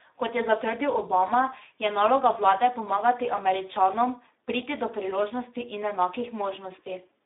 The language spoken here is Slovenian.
Kot je zatrdil Obama, je naloga vlade pomagati Američanom priti do priložnosti in enakih možnosti.